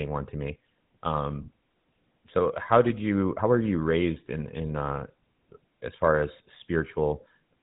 one to me. Um, so how did you how were you raised in in uh, as far as spiritual